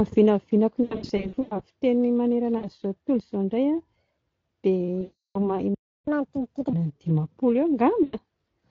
ny vinavinako ny amin'izay fomba fiteny manerana an'izao tontolo izao indray a, dia ma- manodidididina ny dimampolo eo ngamba?